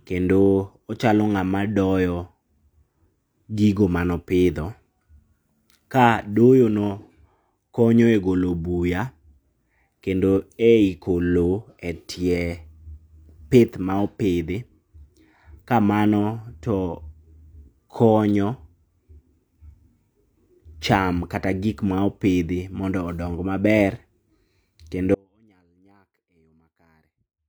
Kendo ochalo ng'ama doyo gigo mane opidho. Ka doyo no konyo e golo buya, kendo ei iko lowo e tie pith ma opidhi. Ka mano to konyo cham, kata gik ma opidhi mondo odong maber, kendo